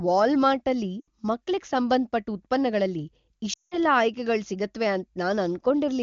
ವಾಲ್ಮಾರ್ಟಲ್ಲಿ ಮಕ್ಳಿಗ್‌ ಸಂಬಂಧಪಟ್ ಉತ್ಪನ್ನಗಳಲ್ಲಿ ಇಷ್ಟೆಲ್ಲ ಆಯ್ಕೆಗಳ್ ಸಿಗುತ್ವೆ ಅಂತ ನಾನ್ ಅನ್ಕೊಂಡಿರ್ಲಿಲ್ಲ.